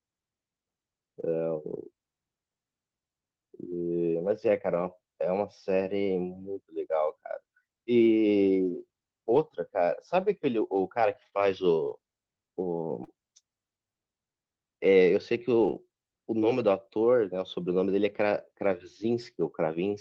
Então, é, mas é, cara, é uma- é uma série muito legal, cara. E outra, cara, sabe aquele o cara que faz o, o é, eu sei que o, o nome do ator, né, o sobrenome dele é Kra, Krasinski ou Kravinsky,